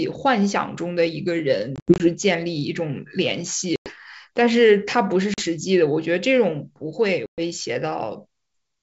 幻想中的一个人，就是建立一种联系，但是它不是实际的，我觉得这种不会威胁到